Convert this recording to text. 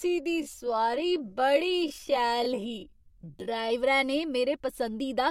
दी सोआरी बड़ी शैल ही। ड्राइवरै ने मेरे पसंदीदा